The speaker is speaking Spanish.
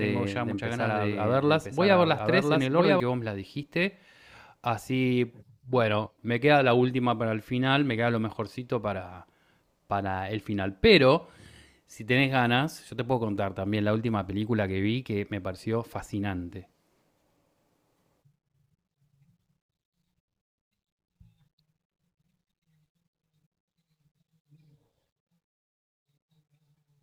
tengo ya muchas ganas de, de empezar a, a verlas. Voy a ver las tres en el orden que vos me las dijiste, así, bueno, me queda la última para el final, me queda lo mejorcito para, para el final. Pero, si tenés ganas, yo te puedo contar también la última película que vi que me pareció fascinante.